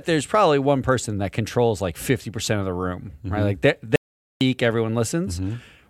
there's probably one person that controls like 50% of the room mm-hmm. right like they, they, speak everyone listens mm-hmm.